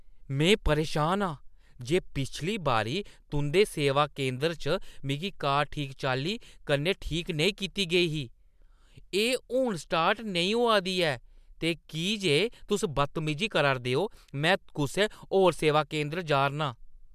में परेशान आं जे पिछली बारी तुंʼदे सेवा केंदर च मेरी कार ठीक चाल्ली कन्नै ठीक नेईं कीती गेई ही। एह् हून स्टार्ट नेईं होआ दी ऐ ते की जे तुस बदतमीजी करा 'रदे ओ, में कुसै होर सेवा केंदर जा' रना आं।